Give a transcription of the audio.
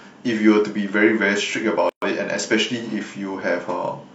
if you were to be very very strict about it and especially if you have